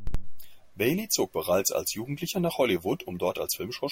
Bailey zog bereits als Jugendlicher nach Hollywood, um dort als Filmschauspieler